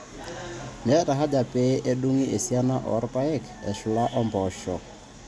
Meeta haja pee edung'i esiana oo irpaek eshula ompoosho aa MD ashuu aa MS keishaa neuni eba neija